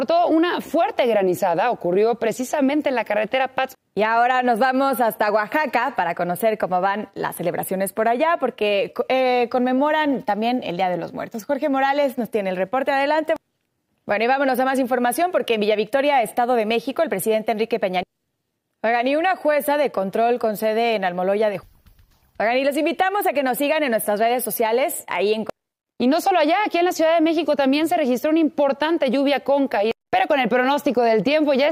reportó una fuerte granizada. Ocurrió precisamente en la carretera Paz. Y ahora nos vamos hasta Oaxaca para conocer cómo van las celebraciones por allá, porque eh, conmemoran también el Día de los Muertos. Jorge Morales nos tiene el reporte. Adelante. Bueno, y vámonos a más información, porque en Villa Victoria, Estado de México, el presidente Enrique Peña. Oigan, y una jueza de control con sede en Almoloya de... Oigan, y los invitamos a que nos sigan en nuestras redes sociales, ahí en... Y no solo allá, aquí en la Ciudad de México también se registró una importante lluvia conca. Pero con el pronóstico del tiempo ya